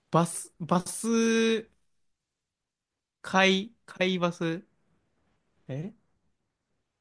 バス、バス、貝、貝バス。え、